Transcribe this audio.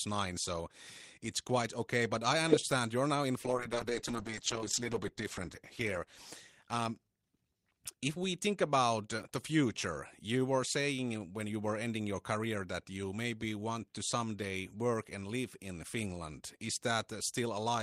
nine, so it's quite okay. But I understand you're now in Florida, Daytona Beach, so it's a little bit different here. Um, if we think about the future, you were saying when you were ending your career that you maybe want to someday work and live in Finland. Is that still alive?